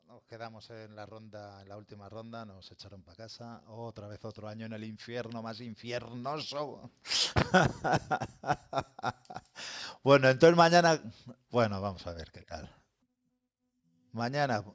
nos quedamos en la ronda, en la última ronda, nos echaron para casa. Otra vez otro año en el infierno más infiernoso. Bueno, entonces mañana, bueno, vamos a ver qué tal. Mañana,